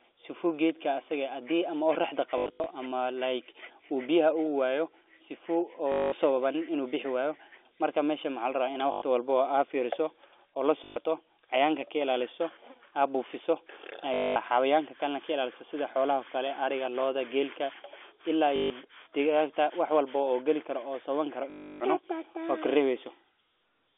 aa sifa u usababanin xayawanka ariga lodha iyo gelka waxyalaha sawabi karo cuno oo kareqeyso.